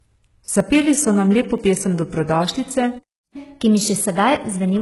Zapeli so nam lepo pesem dobrodošlice, ki mi še sedaj zveni